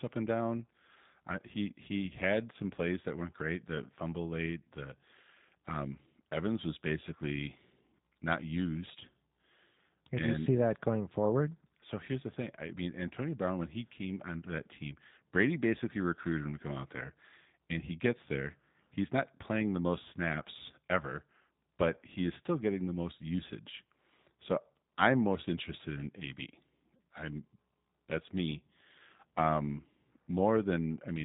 up and down. Uh, he he had some plays that weren't great. The fumble late. The um, Evans was basically not used do you see that going forward? So here's the thing. I mean, Antonio Brown, when he came onto that team, Brady basically recruited him to come out there, and he gets there. He's not playing the most snaps ever, but he is still getting the most usage. So I'm most interested in AB. I'm that's me. Um, more than I